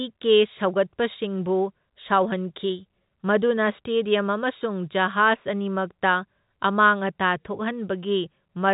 E K ꯁꯧꯒꯠꯄꯁꯤꯡꯕꯨ ꯁꯥꯎꯍꯟꯈꯤ, ꯃꯗꯨꯅ ꯁ꯭ꯇꯦꯗ꯭ꯌꯝ ꯑꯃꯁꯨꯡ ꯖꯍꯥꯖ ꯑꯅꯤꯃꯛꯇ ꯑꯃꯥꯡ ꯑꯇꯥ ꯊꯣꯛꯍꯟꯕꯒꯤ